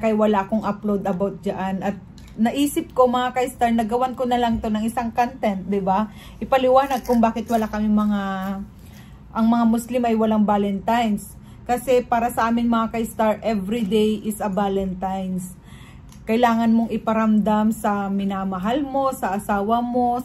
kay wala akong upload about diyan At naisip ko mga kaistar, nagawan ko na lang to ng isang content, 'di ba Ipaliwanag kung bakit wala kami mga, ang mga Muslim ay walang Valentine's. Kasi para sa amin mga ka-star, every day is a Valentine's kailangan mong iparamdam sa minamahal mo, sa asawa mo,